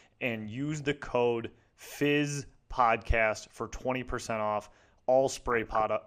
and use the code Fizz Podcast for 20% off all spray,